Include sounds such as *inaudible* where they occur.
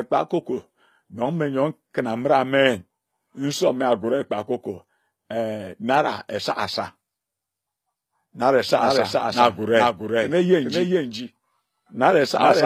eka cocoa nyor mme nyor ken abid ameyin nsoma agura ekpa cocoa *hesitation* naira esakasa naira esakasa na gure ken eje nji naira esakasa